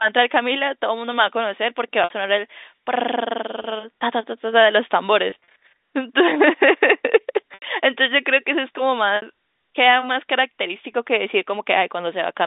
a entrar Camila, todo el mundo me va a conocer porque va sonar el prrrr, ta, ta, ta, ta, ta de los tambores. Entonces, entonces yo creo que eso es como más, queda más característico que decir como que, ay, cuando se va